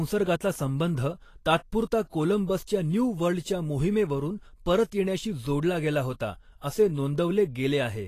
संसर्गाचा संबंध तात्पुरता कोलंबसच्या न्यू वर्ल्डच्या मोहिमेवरून परत येण्याशी जोडला गेला होता असे नोंदवले गेले आहे.